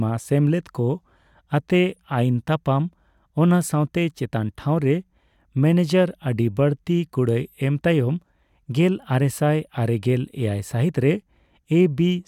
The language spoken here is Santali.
ᱥᱮᱢᱞᱮᱫ ᱠᱚ ᱟᱛᱮᱜ ᱟᱭᱤᱱ ᱛᱟᱯᱟᱢ, ᱚᱱᱟ ᱥᱟᱣᱛᱮ ᱪᱮᱛᱟᱱ ᱴᱷᱟᱣ ᱨᱮᱱ ᱢᱮᱱᱮᱡᱟᱨ ᱟᱹᱰᱤ ᱵᱟᱲᱛᱤ ᱠᱩᱲᱟᱹᱭ ᱮᱢ ᱛᱟᱭᱚᱢ ᱜᱮᱞ ᱟᱨᱮᱥᱟᱭ ᱟᱨᱮᱜᱮᱞ ᱮᱭᱟᱭ ᱥᱟᱦᱤᱛ ᱨᱮ ᱮᱹ ᱵᱤᱹ